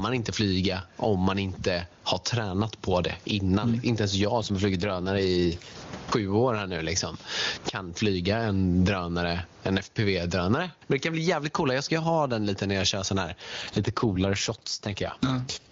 man inte flyga om man inte har tränat på det innan. Mm. Inte ens jag som har flugit drönare i sju år här nu liksom, kan flyga en drönare en FPV-drönare. Men det kan bli jävligt coola. Jag ska ha den lite när jag kör sån här lite coolare shots, tänker jag. Mm.